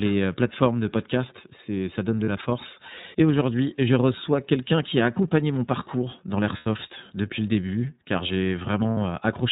les euh, plateformes de podcast, c'est, ça donne de la force. Et aujourd'hui, je reçois quelqu'un qui a accompagné mon parcours dans l'airsoft depuis le début, car j'ai vraiment accroché